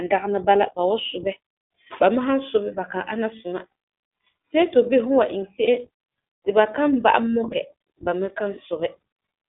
dagena bala ba wan sobɛ. Ba mi san sobɛ ba kan ana suŋa. See ti fu bisɛ fu wa iŋɛ se'em ti ba ka ba'a mɔkɛ ba mi kan sobɛ